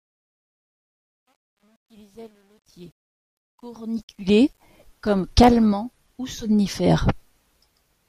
Autrefois, on utilisait le lotier corniculé comme calmant ou somnifère.